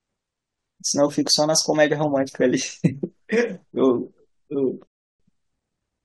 Senão eu fico só nas comédias românticas ali. Eu, eu,